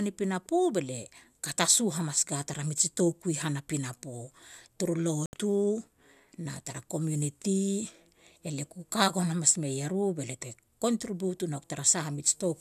i pinapo, be lia hatasu mas gua tara mij toukui han a pinapo, turu lotu na tara community. Elia ku ka gon hamas mei eru be lia te contribute o nouk tara sah a mij toukui